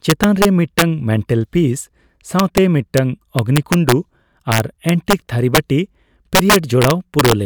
ᱪᱮᱛᱟᱱ ᱨᱮ ᱢᱤᱫᱴᱟᱝ ᱢᱮᱱᱴᱮᱞᱯᱤᱥ ᱥᱟᱣ ᱛᱮ ᱢᱤᱫᱴᱟᱝ ᱚᱜᱽᱱᱤᱠᱩᱱᱰᱩ ᱟᱨ ᱮᱱᱴᱤᱠ ᱛᱷᱟᱹᱨᱤᱵᱟᱴᱤ ᱯᱤᱨᱤᱭᱚᱰ ᱡᱚᱲᱟᱣ ᱯᱩᱨᱟᱹᱣ